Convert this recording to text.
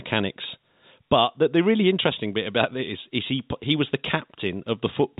mechanics. But the, the really interesting bit about this is, is he he was the captain of the football